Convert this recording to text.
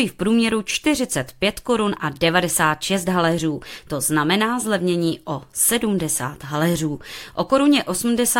v průměru 45 korun a 96 haléřů, to znamená zlevnění o 70 haléřů. O koruně 80